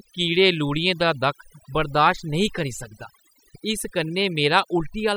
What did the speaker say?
कीड़े-लुढ़ियें दा दक्ख बर्दाश्त नेईं करी सकदा; इस कन्नै मेरा उल्टी